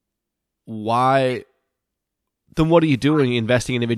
why then what are you doing investing in individual